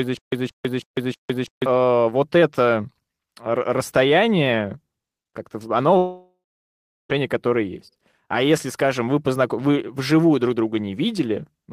э, вот это расстояние, как-то оно отношения, которые есть. А если, скажем, вы, познаком... вы вживую друг друга не видели,